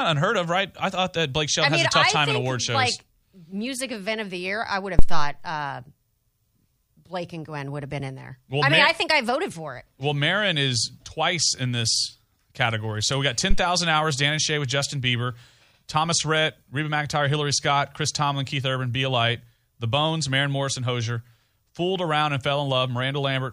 not unheard of, right? I thought that Blake Shelton I mean, has a tough I time in award shows. Like music event of the year, I would have thought uh, Blake and Gwen would have been in there. Well, I mean, I think I voted for it. Well, Maren is twice in this category. So we got 10,000 hours, Dan and Shay with Justin Bieber, Thomas Rhett, Reba McEntire, Hillary Scott, Chris Tomlin, Keith Urban, Be a Light, The Bones, Maren Morris, and Hozier. Fooled Around and Fell in Love, Miranda Lambert